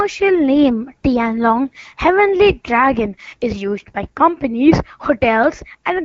name Tianlong "Heavenly Dragon" is used by companies, hotels, and